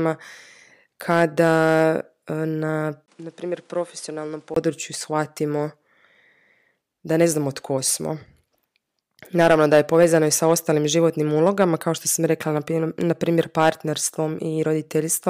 kada e, na, na primjer, profesionalnom području shvatimo da ne znamo tko smo. Naravno da je povezano i sa ostalim životnim ulogama, kao što sam rekla, na primjer, partnerstvom i roditeljstvom,